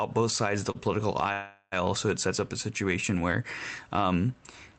out both sides of the political aisle. So it sets up a situation where. Um,